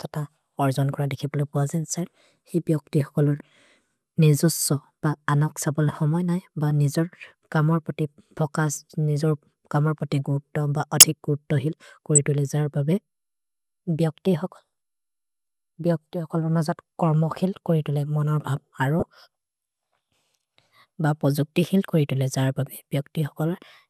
त अर्जन् कुर देखे बोलो। भजन्सर् हि बियोक्ति होकोलोर् निजुसो ब अनक्सबल् हमर् नै ब निजोर् कमर् पति बकस् निजोर् कमर् पति गुप्त ब अतिक् गुप्त हिल् करितुले जर् बबे बियोक्ति होकोल्। भियोक्ति होकोलोर् न जते कर्मक् हिल् करितुले मन ब अरो। भ पशुक्ति हिल् करितुले जर् बबे बियोक्ति होकोलोर्।